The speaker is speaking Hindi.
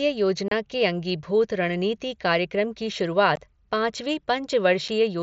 योजना के अंगीभूत रणनीति कार्यक्रम की शुरुआत पाँचवी पंचवर्षीय